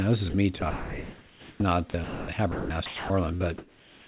Now, this is me talking, not uh, Habermas or Moreland, but